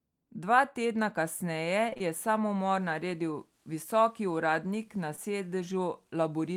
Dva tedna kasneje je samomor naredil visoki uradnik na sedežu